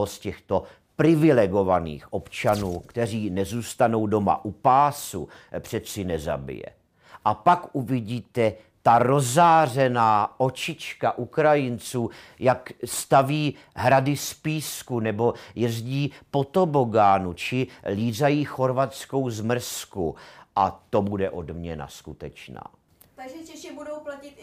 z těchto privilegovaných občanů, kteří nezůstanou doma u pásu, eh, přeci nezabije. A pak uvidíte ta rozářená očička Ukrajinců, jak staví hrady z písku nebo jezdí po tobogánu či lízají chorvatskou zmrzku. A to bude odměna skutečná. Takže Češi budou platit